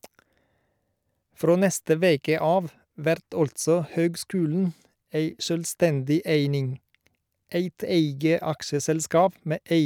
Frå neste veke av vert altså høgskulen ei sjølvstendig eining, eit eige aksjeselskap med